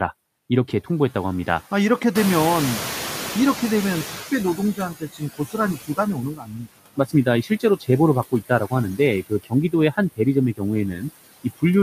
내라. 이렇게 통보했다고 합니다. 아, 이렇게 되면 이렇게 되면 택배 노동자한테 지금 고스란히 부담이 오는 거 아닙니까? 맞습니다. 실제로 제보를 받고 있다라고 하는데 그 경기도의 한 대리점의 경우에는 이 분류